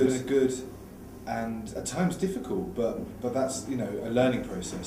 been a good and at times difficult, but but that's you know a learning process.